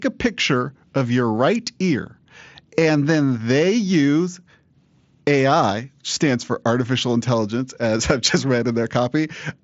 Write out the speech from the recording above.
a picture of your right ear, and then they use AI, stands for artificial intelligence, as I've just read in their copy,